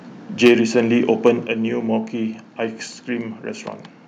Jay recently opened a new Mochi Ice Cream restaurant